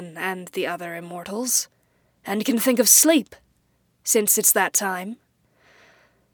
and the other immortals, and can think of sleep, since it's that time.